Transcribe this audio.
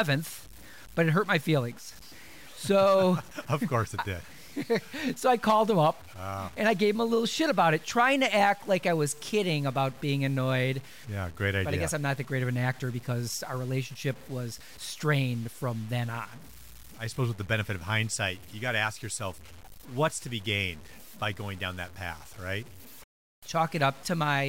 11th but it hurt my feelings. So, of course it did. so I called him up ah. and I gave him a little shit about it, trying to act like I was kidding about being annoyed. Yeah, great idea. But I guess I'm not that great of an actor because our relationship was strained from then on. I suppose, with the benefit of hindsight, you got to ask yourself what's to be gained by going down that path, right? Chalk it up to my